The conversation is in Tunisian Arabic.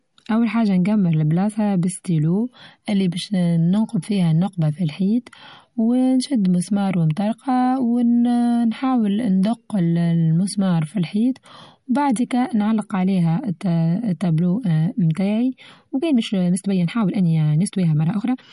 أول حاچة نجمل البلازما بستيلو اللي باش ننقد فيها النقبة فالحيط ونشد مسمار ونطرقه ونحاول ندق المسمار فالحيط وبعديكا نعلق عليها التابلو متاعي وكاين مش مستوية نحاول إني نستويها مرة أخرى